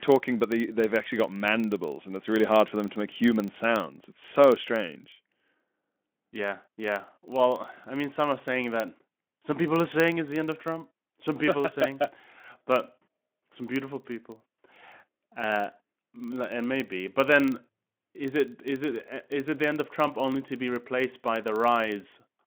talking, but they they've actually got mandibles, and it's really hard for them to make human sounds. It's so strange. Yeah, yeah. Well, I mean, some are saying that some people are saying it's the end of Trump. Some people are saying, but some beautiful people. Uh, and maybe. But then, is it is it is it the end of Trump only to be replaced by the rise